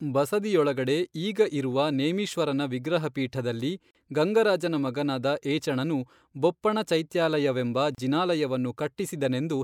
ಬಸದಿಯೊಳಗಡೆ ಈಗ ಇರುವ ನೇಮೀಶ್ವರನ ವಿಗ್ರಹಪೀಠದಲ್ಲಿ ಗಂಗರಾಜನ ಮಗನಾದ ಏಚಣನು ಬೊಪ್ಪಣ ಚೈತ್ಯಾಲಯವೆಂಬ ಜಿನಾಲಯವನ್ನು ಕಟ್ಟಿಸಿದನೆಂದು